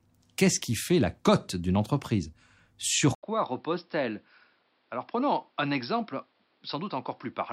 Qu'est-ce qui fait la cote d'une entreprise Sur quoi repose-t-elle Alors prenons un exemple sans doute encore plus parlant,